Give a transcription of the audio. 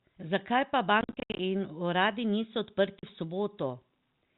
Zakaj pa banke in uradi niso odprti v soboto?